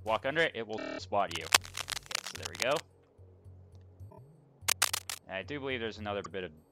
walk under it, it will spot you. Okay, so there we go. And I do believe there's another bit of...